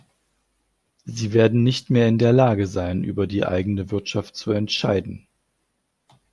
Sie werden nicht mehr in der Lage sein, über die eigene Wirtschaft zu entscheiden.